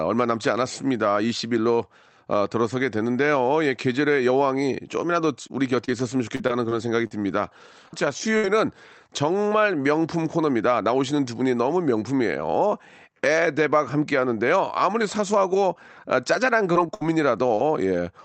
얼마 남지 않았습니다. 20일로 아, 들어서게 되는데요. 예, 계절의 여왕이 조금이라도 우리 곁에 있었으면 좋겠다는 그런 생각이 듭니다. 자, 수요일은 정말 명품 코너입니다. 나오시는 두 분이 너무 명품이에요. 애 대박 함께 하는데요. 아무리 사소하고 아, 짜잘한 그런 고민이라도 예,